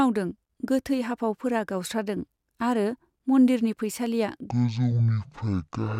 मावदों, गोथै हाफावफोरा गावस्रादों आरो मन्दिरनि फैसालिया गोजौनिफ्राय